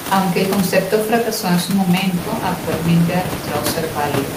Aunque el concepto fracasó en su momento, actualmente ha demostrado ser válido.